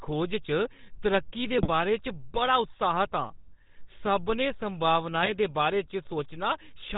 खोज च तरक्की दे बारे च बड़ा उत्साहत आं! सभनें संभावनाएं दे बारे च सोचना